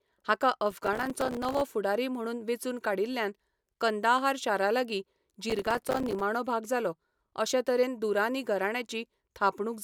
हाका अफगाणांचो नवो फुडारी म्हूण वेंचून काडिल्ल्यान कंदाहार शारालागीं जिर्गाचो निमाणो भाग जालो, अशे तरेन दुरानी घराण्याची थापणूक